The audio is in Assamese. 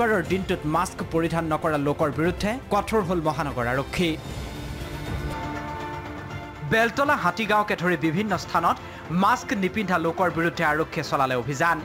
দিনটোত মাস্ক পৰিধান নকৰা লোকৰ বিৰুদ্ধে কঠোৰ হ'ল মহানগৰ আৰক্ষী বেলতলা হাতীগাঁওকে ধৰি বিভিন্ন স্থানত মাস্ক নিপিন্ধা লোকৰ বিৰুদ্ধে আৰক্ষীয়ে চলালে অভিযান